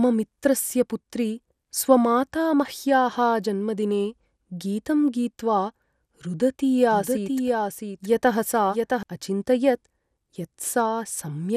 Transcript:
मित्रस्य पुत्री स्वमातामह्याः जन्मदिने गीतं गीत्वा रुदती आसीत् यतः सा अचिन्तयत् यत् सा